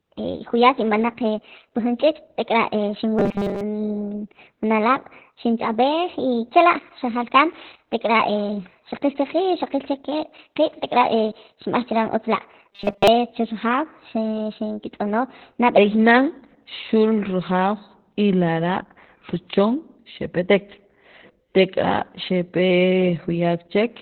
He juyak in b'anaq he pi jun ch'iich' tek'ara' he xinwil jun alaab' xinch'ab'ej y kela' xajal kaan, xaqil chek qiib' xaqil chek qe qiib' tek'ara' xinb'aj chiran otz la', xe pe chu rajaaw xin xinkitz'onoj, nab'eey nan xu'l rajaw y lara', richon xepetek, tek'ara' xepe juyak chek